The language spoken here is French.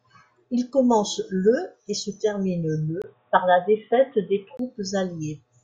Il commence le et se termine le par la défaite des troupes alliées.